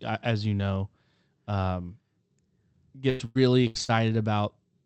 uh, as you know um gets really excited about